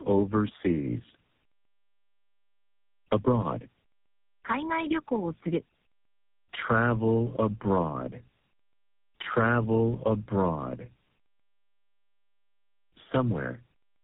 overseas. Abroad. 海外旅行をする。Travel abroad. Travel abroad. Somewhere.